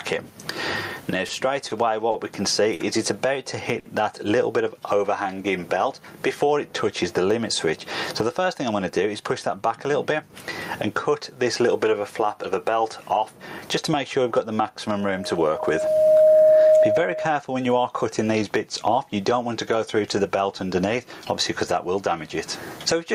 bracket. Now straight away what we can see is it's about to hit that little bit of overhanging belt before it touches the limit switch. So the first thing I'm going to do is push that back a little bit and cut this little bit of a flap of a belt off just to make sure we've got the maximum room to work with. Be very careful when you are cutting these bits off. You don't want to go through to the belt underneath, obviously because that will damage it. So we've